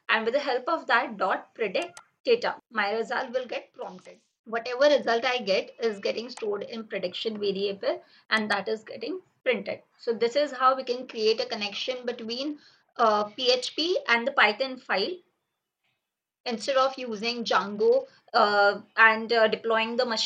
and with the help of that dot predict data, my result will get prompted. Whatever result I get is getting stored in prediction variable and that is getting printed. So this is how we can create a connection between uh, PHP and the Python file instead of using Django uh, and uh, deploying the